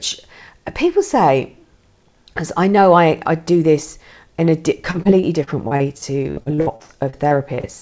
which people say, as I know I, I do this in a di- completely different way to a lot of therapists